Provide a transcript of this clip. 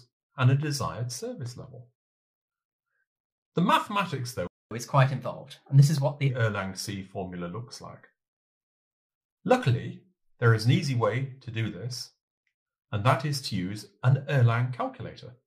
and a desired service level. The mathematics, though, is quite involved, and this is what the Erlang C formula looks like. Luckily, there is an easy way to do this, and that is to use an Erlang calculator.